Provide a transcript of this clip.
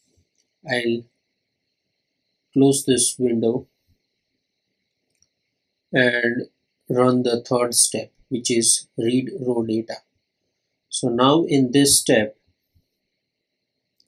I'll close this window and run the third step which is read raw data so now in this step